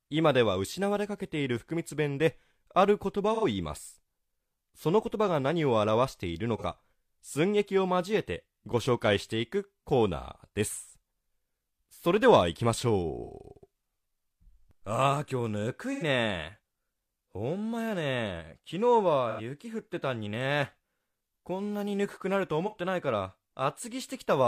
今では失われかけている福光弁で、ある言葉言います。その言葉が何を表しているのか、寸劇を交えてご紹介していくコーナーです。それでは行きましょう。ああ、今日ぬくね。ほんまやね。昨日は雪降ってたんにね。こんなにぬくくなると思ってないから、厚着してきた